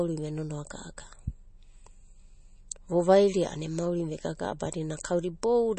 maurina venonoa gaga. Vo vairi a'ana emu maurina vegaga badina kauda iboudadai